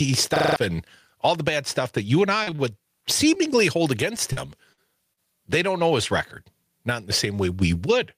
stuff and all the bad stuff that you and I would seemingly hold against him. They don't know his record, not in the same way we would.